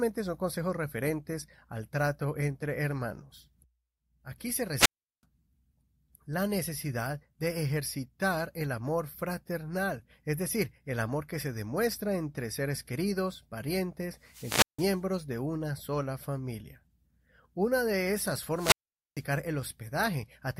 son consejos referentes al trato entre hermanos. Aquí se la necesidad de ejercitar el amor fraternal, es decir, el amor que se demuestra entre seres queridos, parientes, miembros de una sola familia. Una de esas formas practicar el hospedaje,